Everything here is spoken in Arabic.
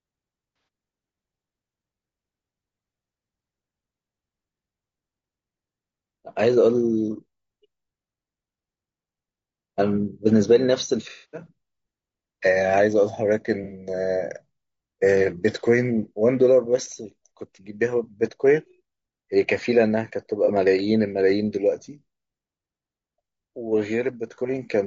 عايز اقول أنا بالنسبه لي نفس الفكره آه، عايز اقول لحضرتك ان آه، آه، بيتكوين 1 دولار بس كنت تجيب بيها بيتكوين هي كفيله انها كانت تبقى ملايين الملايين دلوقتي وغير البيتكوين كان